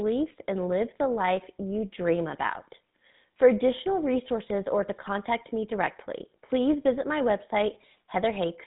beliefs and live the life you dream about. For additional resources or to contact me directly, please visit my website,